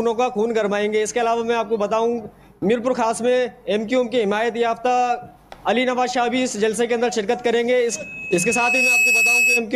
का खून गरमाएंगे इसके अलावा मैं आपको बताऊँ मीरपुर खास में एम क्यू एम के हिमायत याफ्ता अली नवाज शाह भी इस जलसे के अंदर शिरकत करेंगे इस इसके साथ ही मैं आपको बताऊं कि एम